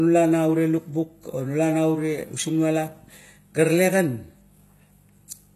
nula nou ure lukbuk onula na ure usingnualap garale gan